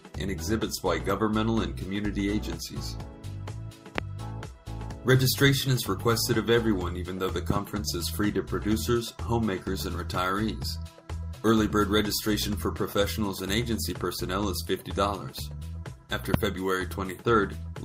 and exhibits by governmental and community agencies. Registration is requested of everyone even though the conference is free to producers, homemakers, and retirees. Early bird registration for professionals and agency personnel is $50. After February 23rd,